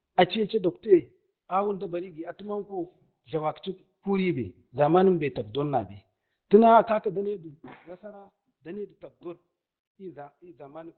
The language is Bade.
aciye dakwte awun ne dan dabaugi atimanko jlavakci ka kuri be takdon nabe, tina kaka danedu nasaran damedu takdon u zamanik